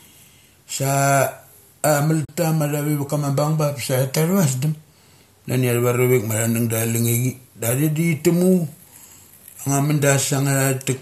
Sa a amalta ma thave ma kama bung bap sa tha tu atha sa dum. Nani atha rovek ma thu ang da athava lang nge chi. Da athe da thi tumu anga ma das, anga tha tha tek